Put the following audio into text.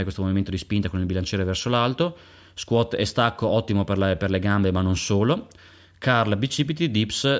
questo movimento di spinta con il bilanciere verso l'alto, squat e stacco ottimo per le, per le gambe ma non solo, curl, bicipiti, dips,